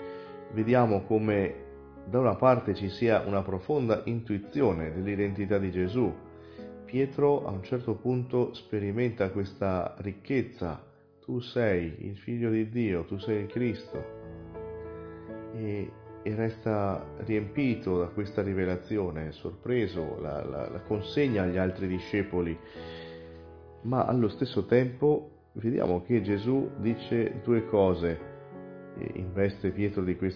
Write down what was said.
vediamo come da una parte ci sia una profonda intuizione dell'identità di Gesù, Pietro a un certo punto sperimenta questa ricchezza, tu sei il figlio di Dio, tu sei il Cristo, e, e resta riempito da questa rivelazione, sorpreso, la, la, la consegna agli altri discepoli, ma allo stesso tempo vediamo che Gesù dice due cose, investe Pietro di